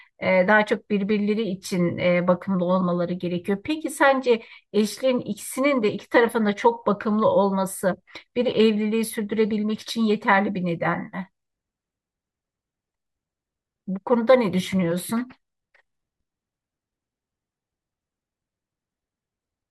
E, daha çok birbirleri için e, bakımlı olmaları gerekiyor. Peki sence eşlerin ikisinin de iki tarafında çok bakımlı olması bir evliliği sürdürebilmek için yeterli bir neden mi? Bu konuda ne düşünüyorsun?